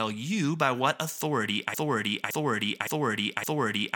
you by what authority I